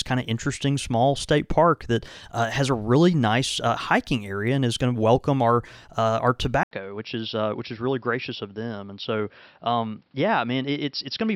kind of interesting small state park that has a really nice hiking area and is going to welcome our our tobacco, which is which is really gracious of them, and so. Um, yeah, I it, it's it's going to be